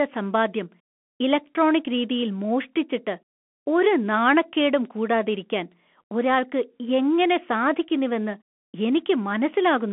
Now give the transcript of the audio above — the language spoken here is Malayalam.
ജീവിതസമ്പാദ്യം ഇലക്‌ട്രോണിക് രീതിയില്‍ മോഷ്ടിച്ചിട്ട് ഒരു നാണക്കേടും കൂടാതിരിക്കാന്‍ ഒരാള്‍ക്ക് എങ്ങനെ സാധിക്കുന്നുവെന്നു എനിക്ക് മനസ്സിലാകുന്നില്ല.